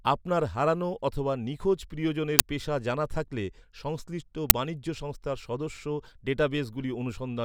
আপনার হারানো অথবা নিখোঁজ প্রিয়জনের পেশা জানা থাকলে, সংশ্লিষ্ট বাণিজ্য সংস্থার সদস্য ডেটাবেসগুলি অনুসন্ধান